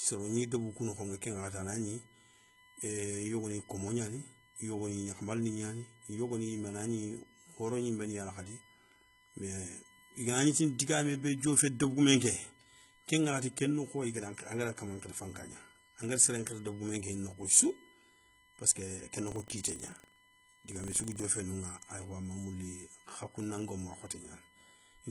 soro gni deubou kou nokhoŋa ke ŋakhati anagni, ééé i yogoni komo gnani i yogoni gnakhamalani gnani, i yogoni yimé anagni horo gniméni yani khadi, mais i ganagni tini digamé bé diofé débégoumén ké ken ŋakhati kénakho igada, angada kama nkhiri fanka gna angada séré nkhiri débégoumé nké nokhou sou peské ké nakho, kité gna, digamé sou ga diofé noŋa ayakho ama mouli khakou na ngomou a khoté gnani.